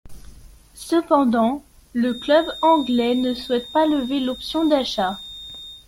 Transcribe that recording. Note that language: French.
Cependant, le club anglais ne souhaite pas lever l'option d'achat.